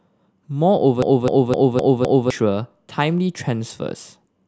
more oversight ensure timely transfers